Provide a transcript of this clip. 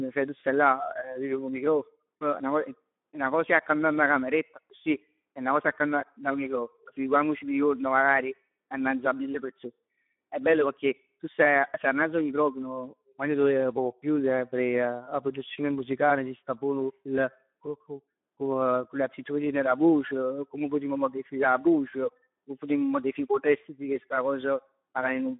Ceh tu stai là e viv cu 'o microfono. 'Na cosa è a cantà dint 'a cameretta accussì e 'na cosa è 'a cantà dint 'o microfono. Figurammic chilli juorn magari annanz a mille person. È bello pecchè tu stai, stai annanz 'o microfono e 'o cumpagn tuoj pò t'aiut a verè 'a produzione musicale si sta buon cu 'o, cu 'o, cu 'o le altitudini d' 'a voce. Come putimm modificà 'a voce, come putimm modificà 'o testo p' sta cos e si è venuta